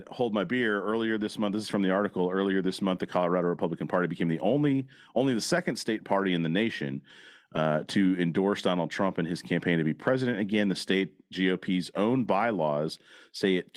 "Hold my beer." Earlier this month, this is from the article. Earlier this month, the Colorado Republican Party became the only, only the second state party in the nation uh, to endorse Donald Trump in his campaign to be president again. The state GOP's own bylaws say it